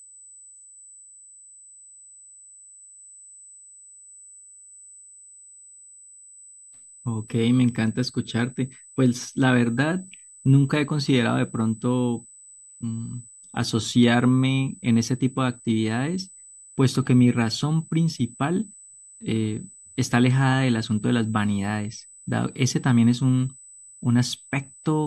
Ok, me encanta escucharte. Pues la verdad, nunca he considerado de pronto mm, asociarme en ese tipo de actividades, puesto que mi razón principal eh, está alejada del asunto de las vanidades. Da- ese también es un, un aspecto